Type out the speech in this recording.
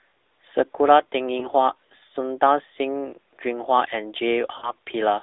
Sakura Teng Ying Hua Santokh Singh Grewal and J Pillay